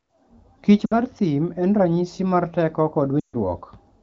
kich mar thim en ranyisi mar teko kod winjruok.